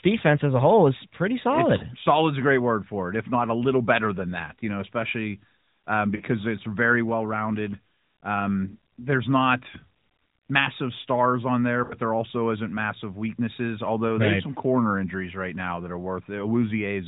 defense as a whole is pretty solid. It's, solid's a great word for it, if not a little better than that, you know, especially um, because it's very well rounded. Um, there's not massive stars on there, there also isn't massive weaknesses. Although there's right. some corner injuries right now that are worth. Awuzie is